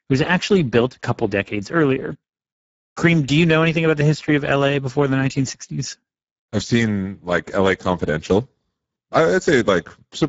it was actually built a couple decades earlier. Kareem, do you know anything about the history of LA before the 1960s? I've seen like LA Confidential. I'd say like